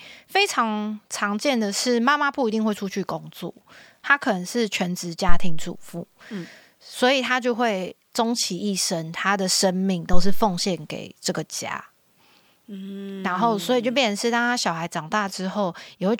非常常见的是，妈妈不一定会出去工作，她可能是全职家庭主妇，嗯，所以她就会终其一生，她的生命都是奉献给这个家。嗯，然后所以就变成是当他小孩长大之后，也会